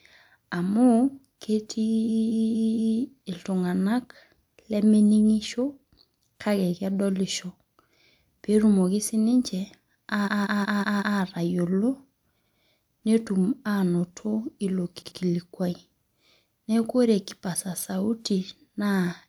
aitobiraki iltung'ana lemining'isho kake kedolisho. Petumoki sii ninche atayiolo netum anoto olrmeikuai. Neeku ore naa